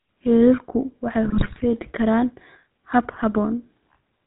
Xeerarku waxay horseedaan korriin habboon.